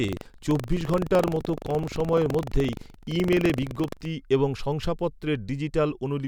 চব্বিশ ঘন্টার মতো কম সময়ের মধ্যেই, ই মেলে বিজ্ঞপ্তি এবং শংসাপত্রের ডিজিটাল অনুলিপি